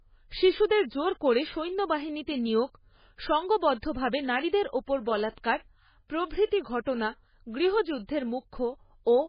শিশুদের জোর করে সৈন্যবাহিনীতে নিয়োগ সংঘবদ্ধভাবে নারীদের ওপর বলাৎকার প্রভৃতি ঘটনা গৃহযুদ্ধের মুখ্য ও